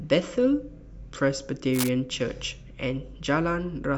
Bethel Presbyterian Church and Jalan